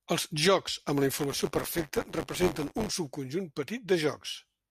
Els jocs amb la informació perfecta representen un subconjunt petit de jocs.